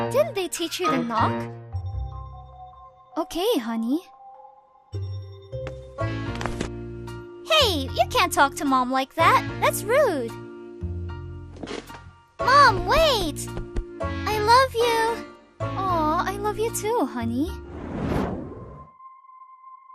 didn't they teach you to knock? Okay, honey. Hey, you can't talk to mom like that. That's rude. Mom, wait! I love you. I love you too, honey.